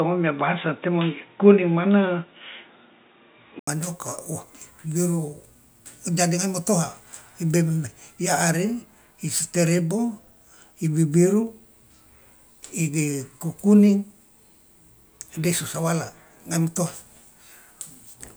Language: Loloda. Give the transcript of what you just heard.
ngomi mia bahasa temo ikuning mana mane oka o biru jadi ngai motoha iaare iseterebo ibibiru ikukuning de sasawala ngai motoha.